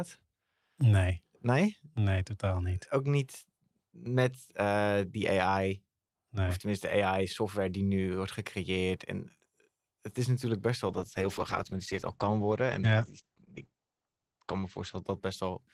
Nee. Nee? Nee, totaal niet. Ook niet met die AI. Nee. Of tenminste de AI-software die nu wordt gecreëerd. En het is natuurlijk best wel dat heel veel geautomatiseerd al kan worden. En ik, kan me voorstellen dat dat best wel